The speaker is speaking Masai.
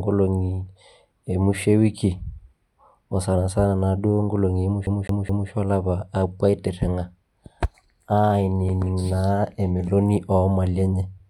inkolongi emusho ewiki, o sansana naaduo nkolongi emusho olapa, apuo aitiringa ainining naa emeloni oo mpisai enye.